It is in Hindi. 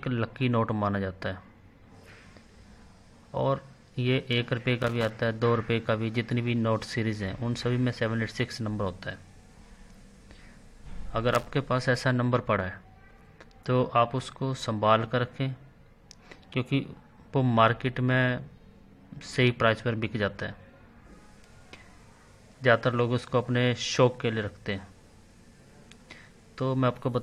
एक लकी नोट माना जाता है और ये एक रुपये का भी आता है दो रुपये का भी जितनी भी नोट सीरीज़ हैं उन सभी में सेवन एट सिक्स नंबर होता है अगर आपके पास ऐसा नंबर पड़ा है तो आप उसको संभाल कर रखें क्योंकि वो मार्केट में सही प्राइस पर बिक जाता है ज़्यादातर लोग उसको अपने शौक के लिए रखते हैं तो मैं आपको बता